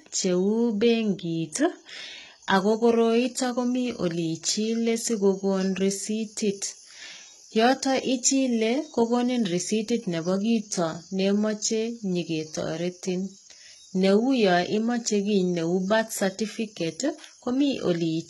leu benkit, ako koroitok komi ole ichile sikokon risitit. Yotok ichile kokonin risitit nebo kito neimoche nyiketoretin. Neuyo imoche kiiy neu birth certificate komi ole